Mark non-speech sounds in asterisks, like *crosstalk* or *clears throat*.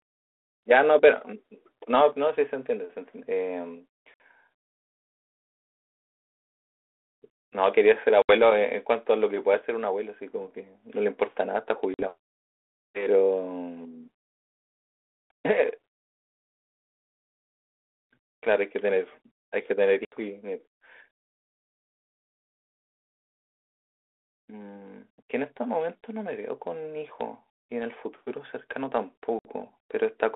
ya no, pero no, no sé si se entiende, se entiende. Eh, no, quería ser abuelo en, en cuanto a lo que puede ser un abuelo, así como que no le importa nada, está jubilado. Pero *clears throat* *laughs* claro, hay que tener, hay que tener hijos y nietos. Mm, que en estos momentos no me veo con hijos y en el futuro cercano tampoco, pero está